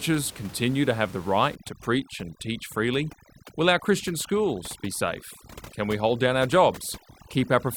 churches continue to have the right to preach and teach freely? Will our Christian schools be safe? Can we hold down our jobs, keep our